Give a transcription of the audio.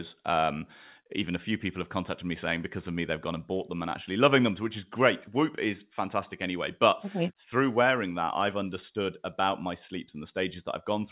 Um, even a few people have contacted me saying because of me, they've gone and bought them and actually loving them, which is great. Whoop is fantastic anyway. But okay. through wearing that, I've understood about my sleeps and the stages that I've gone